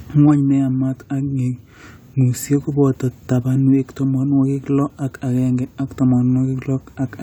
Ng'wony ne yaamaat ak ngeguusyek kobooto tabanwek tamanwogik lo ak aeng', ak tamanwogik lo ak